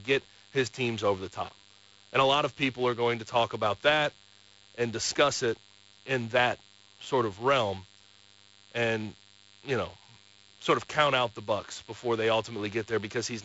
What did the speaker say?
get his teams over the top. And a lot of people are going to talk about that and discuss it in that sort of realm and, you know, sort of count out the Bucks before they ultimately get there because he's